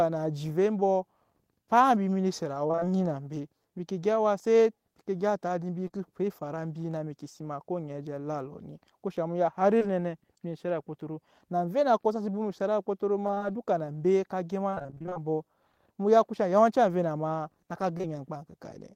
na ajiemvei mbɔ empa mbi nee set awa anyi na mbe embi ke gyɛp awa set embi ke gya atadi mbi embi ke kpa efara mbi na mbi ke sima ko oŋɛ je la alɔ ni eŋke shaŋ mu ya har ele nɛ mbi set akpotoro ave enakɔ xsa si bwoma á set akpotoro maa duka na mbe ma ka gema na mbi eme ambɔ mu ya eŋke shaŋ yawanci ave enak maa á ka go enyankpa